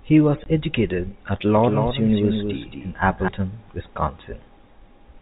He was educated at Lawrence University in Appleton, Wisconsin.